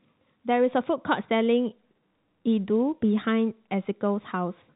there is a food court selling Iaddu behind Ezequiel's house